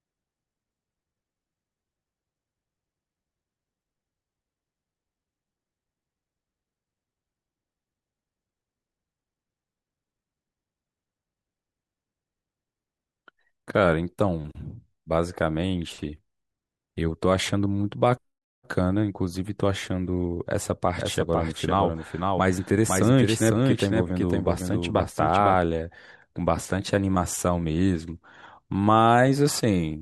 Cara, então, basicamente. Eu tô achando muito bacana, inclusive tô achando essa parte agora no final mais interessante, né? Porque tá envolvendo bastante batalha, com bastante animação mesmo. Mas assim,